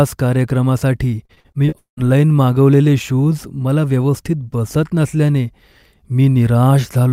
कार्यक्रमासाठी मी ऑनलाइन मागवलेले शूज मला व्यवस्थित बसत नसल्याने मी निराश झालो